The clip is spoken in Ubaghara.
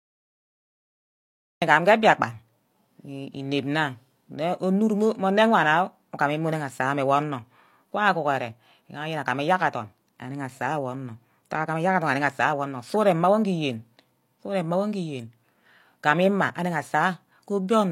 igam nge mbiakpan inep nna nne mme onurum o mme ene-wana o igeme munu asa mme mme- onor, wa aguhure igaha agame eyerk odorn aneghe asage onor, ntag agame eyerk adorn aneghe asa mme onor, sughuren mma wor ngi yene, sughuren mma awor ngi yene gama ima anege asawor ke obio-onor,